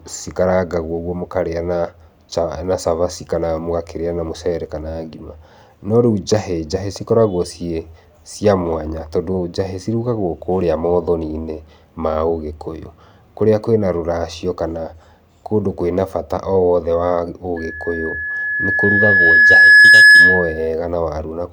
cikarangawo ũguo mũkarĩa na cabaci, kana mugakĩrĩa na mũcere kana ngima. No rĩu njahĩ, njahĩ cikoragwo ciĩ cia mwanya tondũ njahĩ cirugagwo kũrĩa maũthoni-inĩ ma ũgĩkũyũ, kũrĩa kwĩna rũracio kana kũndũ kwĩna bata o wothe wa ũgĩkũyũ, nĩ kũrugagwo njahĩ. Cigakimwo wega na waru na